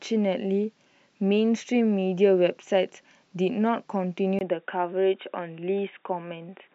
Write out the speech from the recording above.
fortunately mainstream media websites did not continue the coverage on Lee's comments